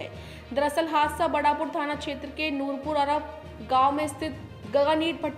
है दरअसल हादसा बड़ापुर थाना क्षेत्र के नूरपुर अरब गाँव में स्थित गगननीट भट्टा